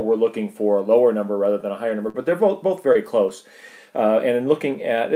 we're looking for a lower number rather than a higher number. But they're both both very close. Uh, and in looking at